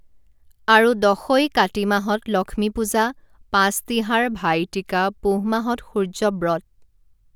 আৰু দশৈ কাতি মাহত লক্ষ্মীপূজা পাঁছতিহাৰ ভাইটিকা পুহ মাহত সূৰ্য্য ব্ৰত